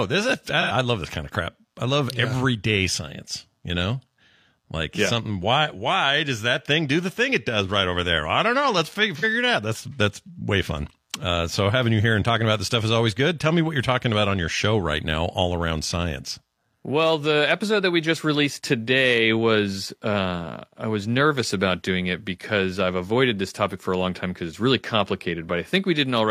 This is a, I, I love this kind of crap. I love yeah. everyday science. You know, like yeah. something. Why? Why does that thing do the thing it does right over there? I don't know. Let's fig- figure it out. That's that's way fun. Uh, so having you here and talking about this stuff is always good. Tell me what you're talking about on your show right now, all around science. Well, the episode that we just released today was uh, I was nervous about doing it because I've avoided this topic for a long time because it's really complicated. But I think we did an all